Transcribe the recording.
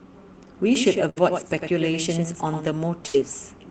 we should avoid speculation on the motives